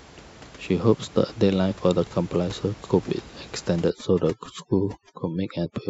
she hopes the deadline for the compliance could be extended so the school could make an appeal